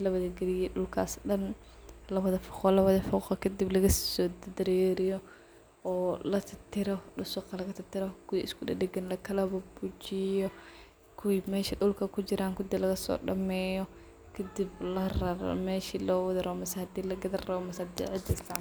lafaqo kadib lagasodareriyo . Kuwa iskudadagan lakalabibixiyo oo dusuqa lagatirtiro kuwa mesha kujiran lagaso dameyo daman lagasobixiyo lakalwarejiyo. Kuwi dulka kujiran kudi lagasobibixiyo lagasodameyo mise hadi lagadi rawo mise hadi cidhi